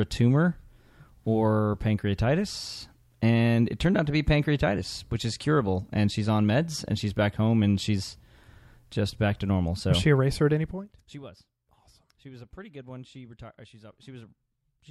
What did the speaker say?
a tumor or pancreatitis, and it turned out to be pancreatitis, which is curable. And she's on meds, and she's back home, and she's just back to normal. So was she a racer at any point? She was awesome. She was a pretty good one. She retired. Uh, she's a, she was a, she's